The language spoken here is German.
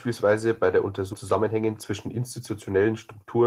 beispielsweise bei der Untersuchung Zusammenhängen zwischen institutionellen Strukturen